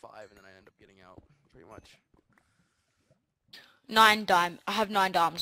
five and then I end up getting out, pretty much. Nine diamonds. I have nine diamonds